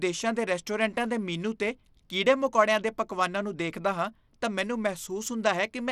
ਦੇਸ਼ਾਂ ਦੇ ਰੈਸਟੋਰੈਂਟਾਂ ਦੇ ਮੀਨੂ 'ਤੇ ਕੀੜੇ ਮਕੌੜਿਆਂ ਦੇ ਪਕਵਾਨਾਂ ਨੂੰ ਦੇਖਦਾ ਹਾਂ, ਤਾਂ ਮੈਨੂੰ ਮਹਿਸੂਸ ਹੁੰਦਾ ਹੈ ਕੀ ਮੈਂ